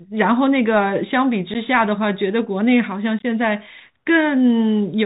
然后那个相比之下的话，觉得国内好像现在更